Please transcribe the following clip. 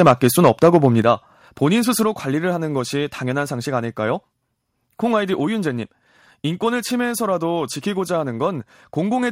맡길 수는 없다고 봅니다. 본인 스스로 관리를 하는 것이 당연한 상식 아닐까요? 콩아이디 오윤재님, 인권을 침해해서라도 지키고자 하는 건 공공에